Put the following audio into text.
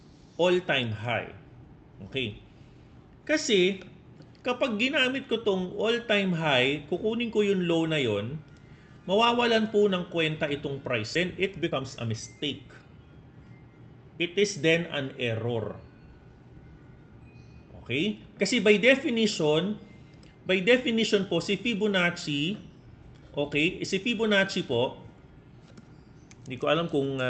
all-time high? Okay. Kasi, kapag ginamit ko tong all-time high, kukunin ko yung low na yon, mawawalan po ng kwenta itong price Then it becomes a mistake. It is then an error. Okay? Kasi by definition, by definition po si Fibonacci Okay, si Fibonacci po, hindi ko alam kung